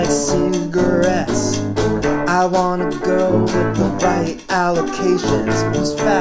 cigarettes. I want a girl with the right allocations, who's